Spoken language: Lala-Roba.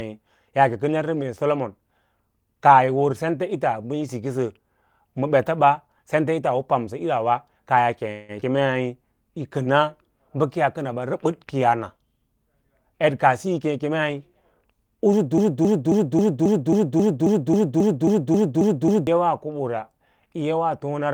yaake yarsa mee solomon aah yi ma bets ba senta ita u yi pam sara irawa kaah kana ba rabar kiyau na ed kaah siya y kee yin a ed kaah siyi kee yi kemei usul kubura yaw na tonara.